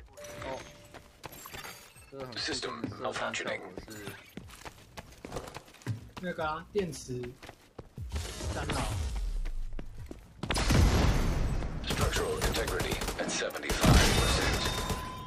System malfunctioning. Structural integrity at 75%.